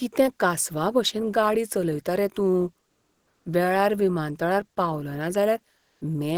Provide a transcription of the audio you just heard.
कितें कासवाभशेन गाडी चलयता रे तूं? वेळार विमानतळार पावलो ना जाल्यार